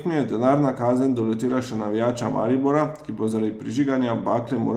tekmi je denarna kazen doletela še navijača Maribora, ki bo zaradi prižiganja bakle